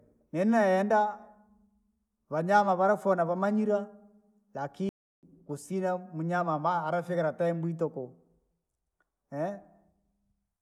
nini nayenda, vanyama wala foo navamanyire. Lakini kusina munyama ambae arafikira tembo ituku,